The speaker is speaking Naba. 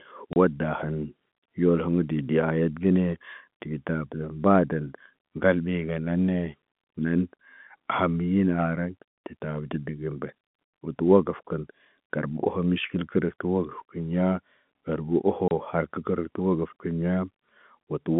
wo dahan. Yoloŋg de dihayet gine, titako baadən, ŋgal ɓe ga na ne, nen. Hamiyena arak, tetabo tə digən be, wo tə wagaf kan, kar oho miʃkil kərəf kə wagaf. Kiɲa ŋgar bu oho harakə kərə tə wogof, kiɲa wo tə